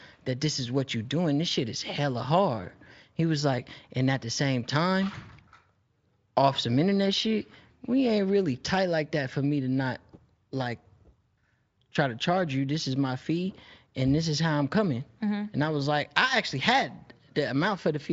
that this is what you're doing. This shit is hella hard. He was like, and at the same time, off some internet shit, we ain't really tight like that for me to not like try to charge you. This is my fee and this is how I'm coming. Mm-hmm. And I was like, I actually had the amount for the fee